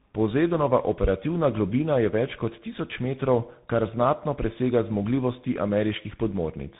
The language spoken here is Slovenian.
Pozejdonova operativna globina je več kot tisoč metrov, kar znatno presega zmogljivosti ameriških podmornic.